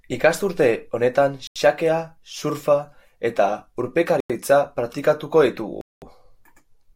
Ikasturte honetan xakea, surfa eta urpekaritza praktikatuko ditugu.